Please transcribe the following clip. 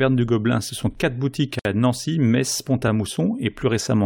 du Gobelin, ce sont quatre boutiques à Nancy, Metz, Pont-à-Mousson et plus récemment